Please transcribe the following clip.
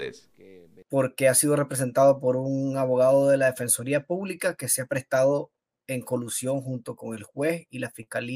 Porque ha sido representado por un abogado de la Defensoría Pública que se ha prestado en colusión junto con el juez y la fiscalía